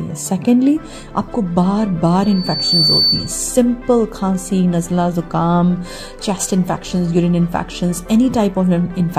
है सेकेंडली आपको बार बार इन्फेक्शन होती हैं सिंपल खांसी नज़ला ज़ुकाम chest infection urine infection any type of